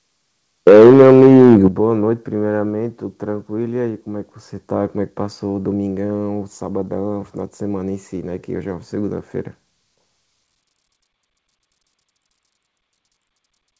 E aí, meu amigo, boa noite, primeiramente, tudo tranquilo? E aí, como é que você tá? Como é que passou o domingão, o sabadão, o final de semana em si, né? Que hoje é uma segunda-feira.